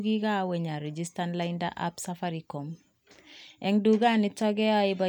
kigawe inyarijistan laindaab Safaricom. Eng dukanito keyae